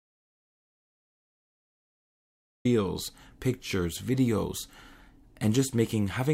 reels, pictures, videos, and just making having